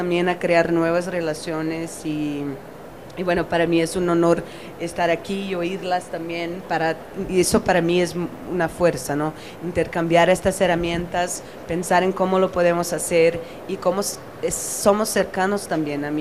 también a crear nuevas relaciones y, bueno, para mí es un honor estar aquí y oírlas también, para, y eso para mí es una fuerza, ¿no? Intercambiar estas herramientas, pensar en cómo lo podemos hacer y cómo somos cercanos también. A mí